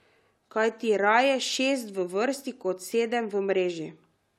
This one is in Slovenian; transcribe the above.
Kajti raje šest v vrsti kot sedem v mreži.